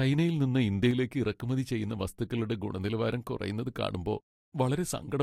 ചൈനയിൽ നിന്ന് ഇന്ത്യയിലേക്ക് ഇറക്കുമതി ചെയ്യുന്ന വസ്തുക്കളുടെ ഗുണനിലവാരം കുറയുന്നത് കാണുമ്പോ വളരെ സങ്കടം